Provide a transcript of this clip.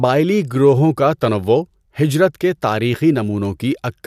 قبائلی گروہوں کا تنوع ہجرت کے تاریخی نمونوں کی